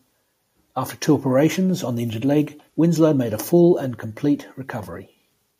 After two operations on the injured leg, Winslow made a full and complete recovery.